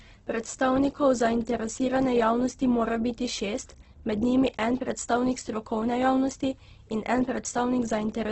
Predstavnikov zainteresirane javnosti mora biti šest, med njimi en predstavnik strokovne javnosti in en predstavnik